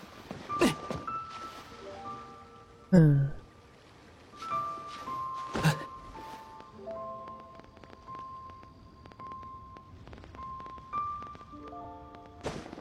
Hmm.